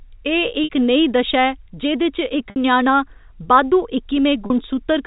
एह्‌‌ इक नेही दशा ऐ जेह्‌‌‌दे च इक ञ्याणा बाद्धू इक्किमें गुणसूत्र